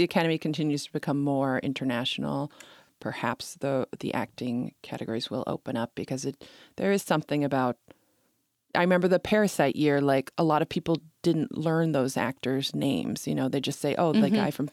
Academy continues to become more international, perhaps the the acting categories will open up because it there is something about I remember the Parasite year like a lot of people didn't learn those actors names you know they just say oh the mm-hmm. guy from